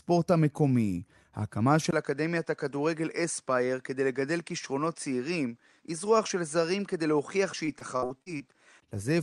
בספורט המקומי. ההקמה של אקדמיית הכדורגל אספייר כדי לגדל כישרונות צעירים אזרוח של זרים כדי להוכיח שהיא תחרותית. לזה